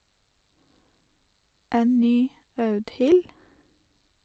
En ny Audhild?